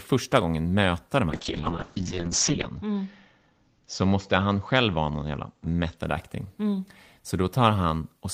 första gången möta de här killarna i en scen, mm. så måste han själv vara någon jävla method acting. Mm. Så då tar han och